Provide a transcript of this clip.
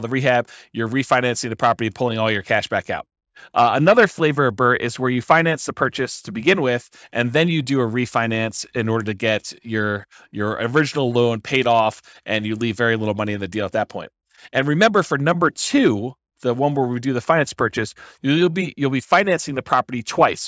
the rehab, you're refinancing the property, pulling all your cash back out. Uh, another flavor of BRRRR is where you finance the purchase to begin with, and then you do a refinance in order to get your your original loan paid off, and you leave very little money in the deal at that point. And remember, for number two, the one where we do the finance purchase, you'll be you'll be financing the property twice. So